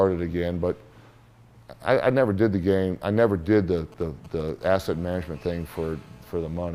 again, but I, I, never did the game. I never did the, the, the asset management thing for for the money.